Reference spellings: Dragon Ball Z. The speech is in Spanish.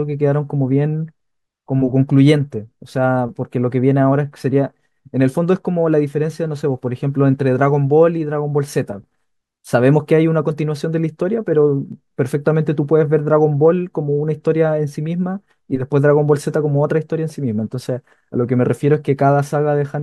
que quedaron como bien como concluyente. O sea, porque lo que viene ahora sería, en el fondo es como la diferencia, no sé, vos, por ejemplo, entre Dragon Ball y Dragon Ball Z. Sabemos que hay una continuación de la historia, pero perfectamente tú puedes ver Dragon Ball como una historia en sí misma y después Dragon Ball Z como otra historia en sí misma. Entonces, a lo que me refiero es que cada saga de